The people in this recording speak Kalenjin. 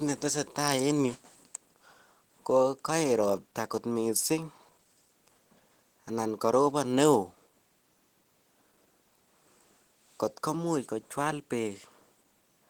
netesetai en yu ko koet ropta kot miisik anan karopan neo kotko imuch kochwal beek